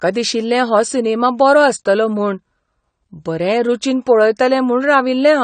दिशिल्लें हो सिनेमा बरो आसतलो म्हूण. बरें रूचीन पळयतलें म्हूण राविल्लें